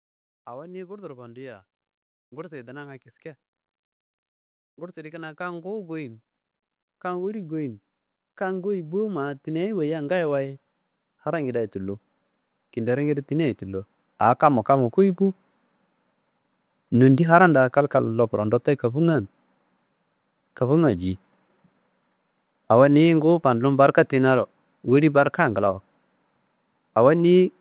Awo niyi kursuro niyi gursuro gursuro fanduyiya ngursuyi dunanga kiske. Gursu di kina kan nguwu goyiyi n kan woli goyi n kan goyi bo ma tineyi wayiya n ngayo wayi harangida tullo. Kinderom ngide dinaye tullo, a kamwa kamwo koyiyi bo. Nondi haranda kalkallo koro ndotteye kofunga giyi. Awo niyi nguwu fandum barka tenuwaro woli barka ngilwo awo niyi